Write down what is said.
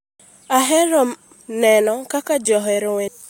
Ahero neno kaka ji ohero wende